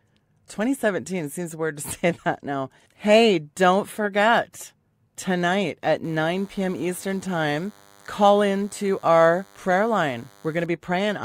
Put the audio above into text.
2017 seems weird to say that now. Hey, don't forget tonight at 9 p.m. Eastern Time call into our prayer line. We're going to be praying.